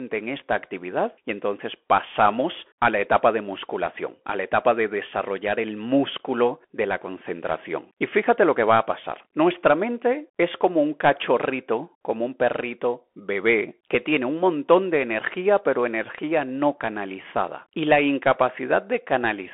en esta actividad y entonces pasamos a la etapa de musculación musculación, a la etapa de desarrollar el músculo de la concentración. Y fíjate lo que va a pasar. Nuestra mente es como un cachorrito como un perrito bebé que tiene un montón de energía, pero energía no canalizada. Y la incapacidad de canalizar